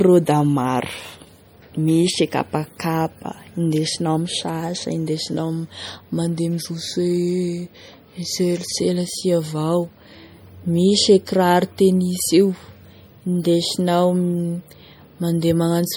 rô da maro: misy e kapakapa, indesinao misasa, indesinao mandeha mizoso e selasela esia avao, misy e kiraro tenisy io indesinao mandeha magnano